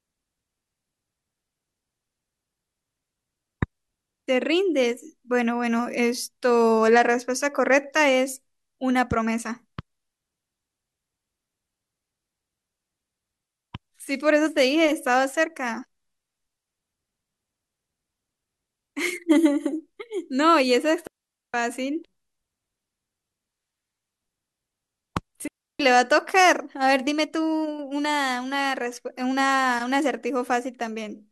¿Te rindes? Bueno, bueno, esto, la respuesta correcta es una promesa. Sí, por eso te dije, estaba cerca. No, y esa estaba fácil. Sí, le va a tocar. A ver, dime tú una, una, respu- una, un acertijo fácil también.